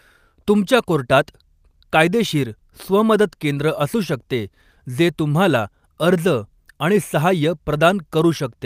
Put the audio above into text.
तुमच्या कोर्टात कायदेशीर स्व मदत केंद्र असू शकते जे तुम्हाला अर्ज आणि साहाय्य प्रदान करू शकते.